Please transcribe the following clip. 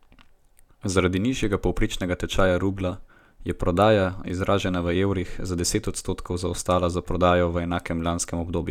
Zaradi nižjega povprečnega tečaja rublja je prodaja, izražena v evrih, za devet odstotkov zaostala za prodajo v enakem lanskem obdobju.